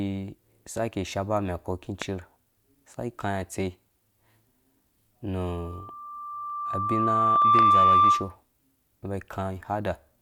vii sake shapa amɛ kɔ ku jirh sai kai atseinu abina dzapa kishoo ba kaĩ hada